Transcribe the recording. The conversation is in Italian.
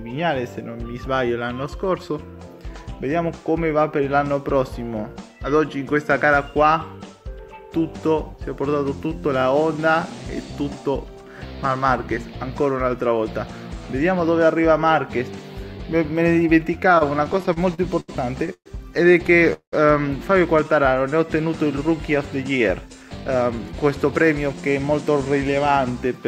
Vignale se non mi sbaglio l'anno scorso, vediamo come va per l'anno prossimo, ad oggi in questa gara qua tutto, si è portato tutto la Honda e tutto Mar Marquez, ancora un'altra volta. Vediamo dove arriva Marquez. Me, me ne dimenticavo una cosa molto importante ed è che um, Fabio Quartararo ne ha ottenuto il Rookie of the Year, um, questo premio che è molto rilevante